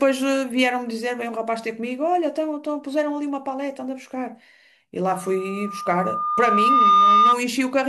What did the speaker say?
depois eh, vieram-me dizer, veio um rapaz ter comigo, olha, então, então puseram ali uma paleta, anda buscar. E lá fui buscar. Para mim, não, não enchi o